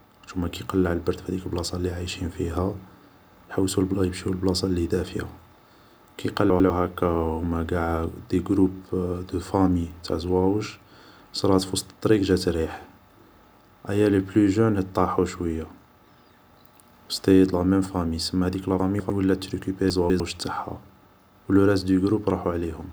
خاطش هوما كي يقلع البرد في البلاصة اللي فيها ، يروحو لبلاصة دافية ، كي يقلعو هاكا هوما قاع دي قروب دو فامي تاع زواوش، صراة في وسط الطريق جات ريح ، ايا لي بلو جان طاحو شوية، و سيتي دو لا مام فامي ، سما هاديك ولات تريكيبيري زواوش تاعها ، لو راست دو قروب راحو عليهم